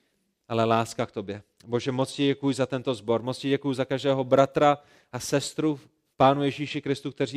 ale láska k tobě. Bože, moc ti děkuji za tento sbor, moc ti děkuji za každého bratra a sestru v Pánu Ježíši Kristu, kteří